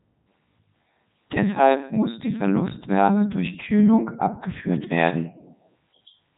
Deshalb muss die Verlustwärme durch Kühlung abgeführt werden.